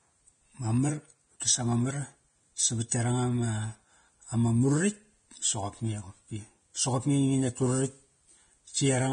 mamar. Ngua tes ama mar savat yaranga ma, ama muraritk soqop nge qopki. Soqop nge ainge ngia tu raritk sa yaranga